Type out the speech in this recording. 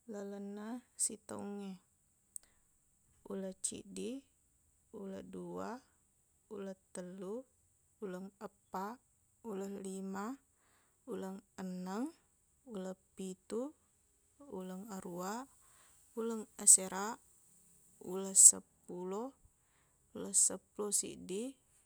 lalenna sitaungnge ulecciddi uleddua ulettellu uleng eppaq ulellima uleng enneng uleppitu uleng aruwa uleng asera ulesseppulo ulesseppulo siddi